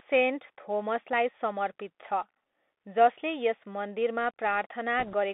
saint थोमसलाई समर्पित छ, जसले यस मन्दिरमा प्रार्थना